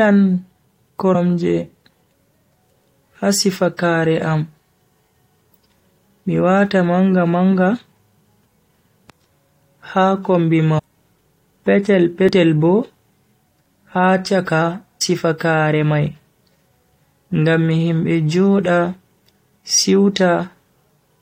koromje ha sifakaare am, mi wata manga manga ha kombi petel petel bo ha chaka sifakaare mai ngam himbe joda siwta